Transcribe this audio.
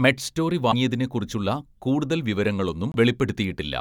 Medstory വാങ്ങിയതിനെക്കുറിച്ചുള്ള കൂടുതൽ വിവരങ്ങളൊന്നും വെളിപ്പെടുത്തിയിട്ടില്ല.